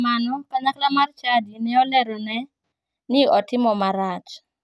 kamano, kanyakla mar chadi ne olerone ni otimo marach.